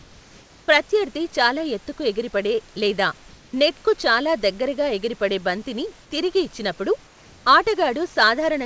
ప్రత్యర్థి చాలా ఎత్తుకు ఎగిరిపడే లేదా నెట్కు చాలా దగ్గరగా ఎగిరిపడే బంతిని తిరిగి ఇచ్చినప్పుడు, ఆటగాడు సాధారణంగా